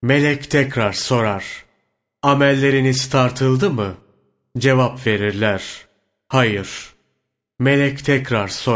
Melek tekrar sorar. Amelleriniz tartıldı mı?'' Cevap verirler. Hayır. Melek tekrar sorar.